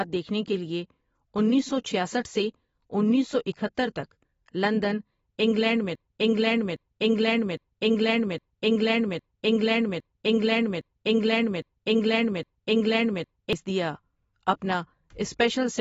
دیکھنے کے لیے انیس سو چھیاسٹھ سے انیس سو اکہتر تک لندن انگلینڈ میں باییس دیا اپنا اسپیشل